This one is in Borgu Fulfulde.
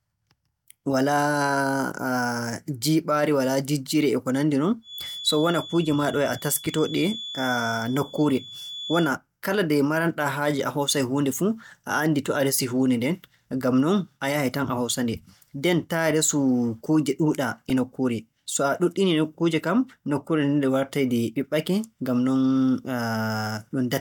walaa jiiɓaare, walaa jijjiire, e ko nanndi non. So wona kuuje maaɗa yo taskitoo-ɗee nokkuure. Wona kala nde maran-ɗaa haaje a hoosay huunde fuu, a anndi to a resi huunde nden. Nden taa resu kuuje ɗuuɗa e nokkuure. So a ɗuuɗɗini kuuje kam nokkuure nden nde wartay nde ɓiɓɓake. Ngam non ɗum